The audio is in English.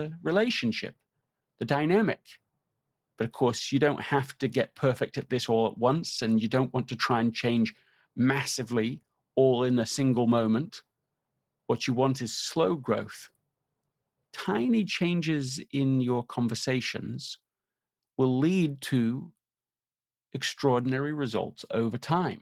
relationship, the dynamic. But of course, you don't have to get perfect at this all at once, and you don't want to try and change massively all in a single moment. What you want is slow growth. Tiny changes in your conversations will lead to extraordinary results over time.